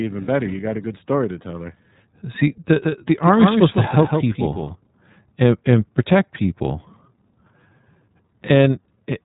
even better. You got a good story to tell her. See, the the army's supposed to help people and, and protect people. And it,